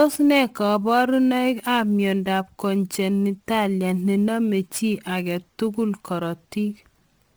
Tos nee kabarunoik ap miondoop konjenitalia nenome chii agee tugul korotik?